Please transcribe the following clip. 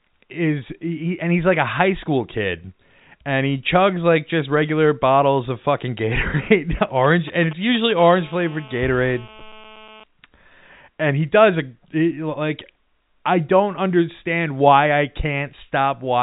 is, he, and he's like a high school kid and he chugs like just regular bottles of fucking Gatorade, orange, and it's usually orange flavored Gatorade. And he does a he, like I don't understand why I can't stop